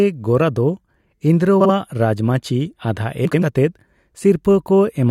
ᱜᱳᱨᱟ ᱫᱚ ᱤᱱᱫᱨᱚᱣᱟᱜ ᱨᱟᱡᱽᱢᱟᱹᱪᱤ ᱟᱫᱷᱟ ᱮᱢ ᱠᱟᱛᱮᱫ ᱥᱤᱨᱯᱟᱹ ᱠᱚ